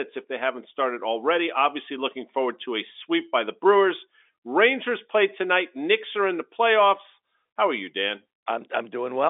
if they haven't started already. Obviously, looking forward to a sweep by the Brewers. Rangers play tonight. Knicks are in the playoffs. How are you, Dan? I'm I'm doing well.